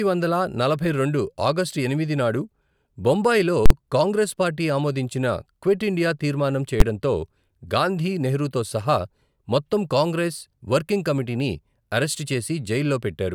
వందల నలభై రెండు ఆగస్టు ఎనిమిది నాడు బొంబాయిలో కాంగ్రెస్ పార్టీ ఆమోదించిన క్విట్ ఇండియా తీర్మానం చేయడంతో, గాంధీ, నెహ్రూతో సహా మొత్తం కాంగ్రెస్ వర్కింగ్ కమిటీని అరెస్టు చేసి జైలులో పెట్టారు.